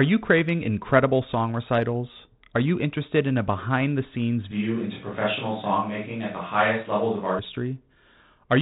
you craving incredible song recitals? Are you interested in a behind the scenes view into professional songmaking at the highest levels of artistry? Are